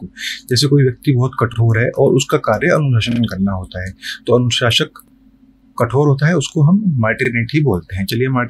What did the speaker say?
को जैसे कोई व्यक्ति बहुत कठोर है और उसका कार्य अनुशासन करना होता है तो अनुशासक कठोर होता है उसको हम मार्टिनेट ही बोलते हैं चलिए